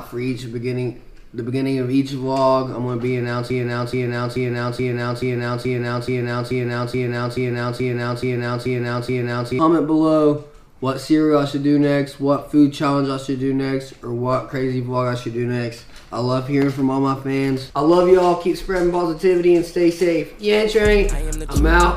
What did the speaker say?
out for each beginning the beginning of each vlog. I'm going to be announcing comment below what cereal I should do next, what food challenge I should do next, or what crazy vlog I should do next. I love hearing from all my fans. I love y'all. Keep spreading positivity and stay safe. Yeah, train. I'm out.